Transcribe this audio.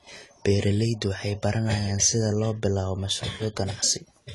Beeraleydu waxay baranayaan sida loo bilaabo mashruucyo ganacsi.